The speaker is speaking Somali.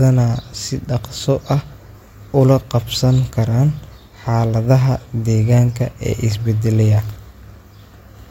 badanaa si dhakhso ah ula qabsan karaan xaaladaha deegaanka ee isbeddelaya.